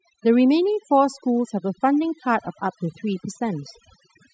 the remaining four schools have a funding cut of up to three per cent